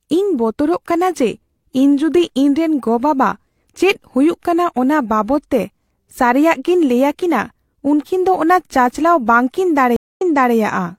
ᱤᱧ ᱵᱚᱛᱚᱨᱚᱜ ᱠᱟᱱᱟ ᱡᱮ ᱤᱧ ᱡᱩᱫᱤ ᱤᱧᱨᱮᱱ ᱜᱚᱼᱵᱟᱵᱟ ᱪᱮᱫ ᱦᱩᱭᱩᱜ ᱠᱟᱱᱟ ᱚᱱᱟ ᱵᱟᱵᱚᱫᱛᱮ ᱥᱟᱹᱨᱤᱭᱟᱜᱤᱧ ᱞᱟᱹᱭᱟᱠᱤᱱᱟ, ᱩᱝᱠᱤᱱ ᱫᱚ ᱚᱱᱟ ᱪᱟᱪᱟᱞᱟᱣ ᱵᱟᱝᱠᱤᱱ ᱫᱟᱲᱮᱭᱟᱜᱼᱟ ᱾